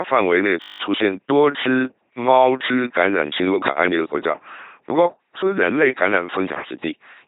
范围内出现多只猫只感染禽流感案例的国家。不过，说人类感染风险还是低，因